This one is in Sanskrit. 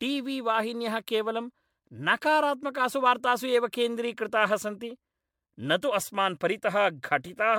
टी वी वाहिन्यः केवलं नकारात्मकासु वार्तासु एव केन्द्रीकृताः सन्ति न तु अस्मान् परितः घटिताः